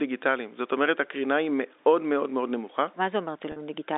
דיגיטליים. זאת אומרת, הקרינה היא מאוד מאוד מאוד נמוכה. מה זה אומר צילומים דיגיטליים?